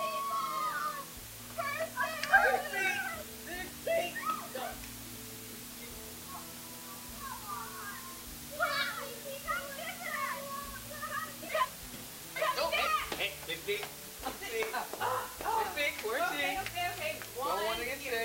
Oh! People! Person! Person! Six feet! Six feet. Oh, come on! Wow! Become visible! Don't hey, hey, six feet. Six feet. Six feet. We're okay, Okay, okay, okay. One. one one against six.